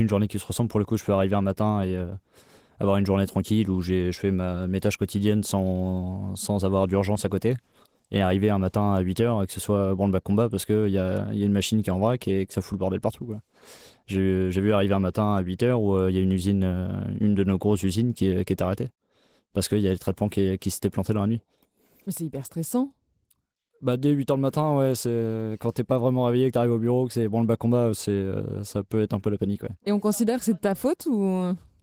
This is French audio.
journée qui se ressemble. Pour le coup, je peux arriver un matin et euh, avoir une journée tranquille où je fais ma, mes tâches quotidiennes sans, sans avoir d'urgence à côté. Et arriver un matin à 8h et que ce soit le bac combat parce qu'il y a, y a, une machine qui est en vrac et que ça fout le bordel partout. Quoi. J'ai, vu arriver un matin à 8h où euh, il y a une usine, euh, une de nos grosses usines qui, qui est arrêtée parce qu'il y a le traitement qui, qui s'était planté dans la nuit. Mais c'est hyper stressant bah, dès 8h le matin, ouais, c'est euh, quand t'es pas vraiment réveillé, que t'arrives au bureau, que c'est bon le bas combat, c'est euh, ça peut être un peu la panique. Ouais. Et on considère que c'est de ta faute ou euh?